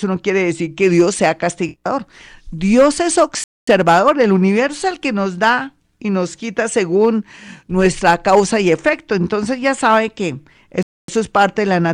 eso no quiere decir que Dios sea castigador. Dios es observador, el universo es el que nos da y nos quita según nuestra causa y efecto. Entonces ya sabe que eso es parte de la